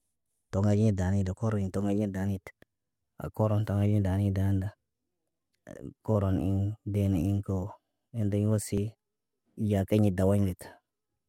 toŋg ɲi daanida kod koreɲi tumani daanit a koron toŋgoɲi dani daan da. Koron iŋg deeni iŋg ko. Eldeɲ wosi. Yakeyni dawoɲit